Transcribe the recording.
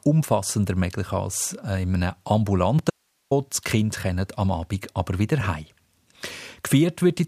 umfassender möglich als in einem ambulanten Angebot. Das Kind können am Abend aber wieder heim. Geführt wird die